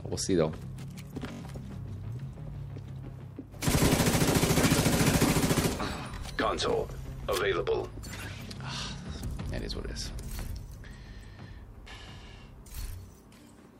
We'll see though. Console available.